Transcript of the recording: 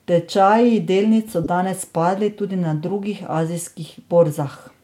Tečaji delnic so danes padli tudi na drugih azijskih borzah.